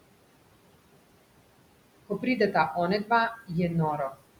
Ko prideta onadva, je noro.